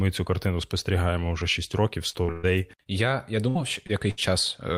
ми цю картину спостерігаємо вже 6 років, 100 людей я я думав, що якийсь час е,